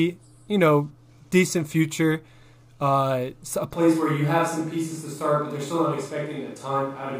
you know decent future. Uh, a place where you have some pieces to start, but they're still not expecting a ton out of